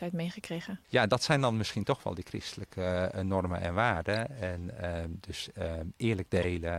uit meegekregen? Ja, dat zijn dan misschien toch wel die christelijke eh, normen en waarden. En ehm, dus ehm, eerlijk delen,